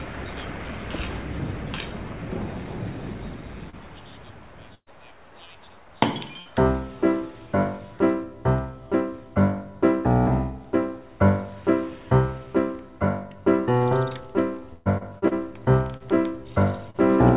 Thank